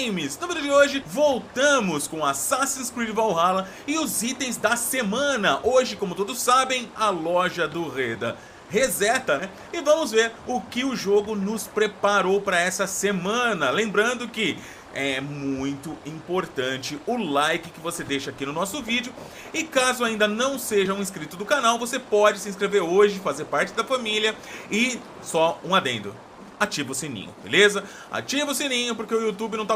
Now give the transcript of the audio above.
Games. No vídeo de hoje voltamos com Assassin's Creed Valhalla e os itens da semana. Hoje, como todos sabem, a loja do Reda reseta, né? E vamos ver o que o jogo nos preparou para essa semana. Lembrando que é muito importante o like que você deixa aqui no nosso vídeo. E caso ainda não seja um inscrito do canal, você pode se inscrever hoje, fazer parte da família e só um adendo. Ativa o sininho, beleza? Ativa o sininho porque o YouTube não tá